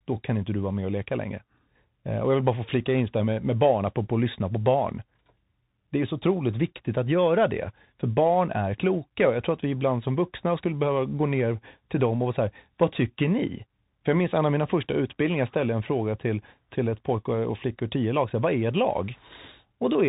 då kan inte du vara med och leka längre. Eh, och jag vill bara få flika in så där med, med barn, apropå att lyssna på barn det är så otroligt viktigt att göra det. För barn är kloka och jag tror att vi ibland som vuxna skulle behöva gå ner till dem och säga, vad tycker ni? För jag minns en av mina första utbildningar ställde jag en fråga till, till ett pojkar och flickor 10-lag, vad är ett lag? Och då